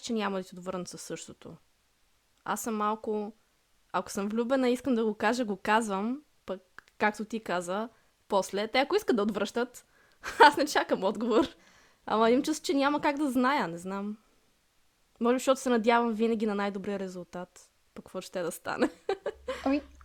че няма да ти отвърне със същото? Аз съм малко... Ако съм влюбена, искам да го кажа, го казвам, пък, както ти каза, после. Те, ако искат да отвръщат, Аз не чакам отговор. Ама им чувство, че няма как да зная, не знам. Може би, защото се надявам винаги на най-добрия резултат. Пък какво ще да стане? Ами,